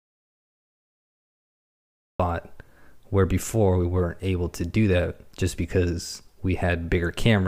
spot where before we weren't able to do that just because we had bigger cameras